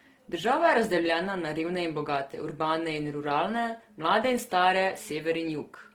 Država je razdeljena na revne in bogate, urbane in ruralne, mlade in stare, sever in jug.